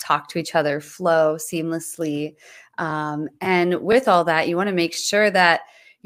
talk to each other, flow seamlessly. Um, and with all that, you want to make sure that